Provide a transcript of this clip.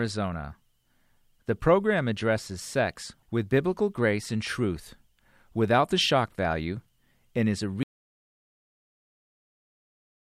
Arizona. The program addresses sex with biblical grace and truth, without the shock value, and is a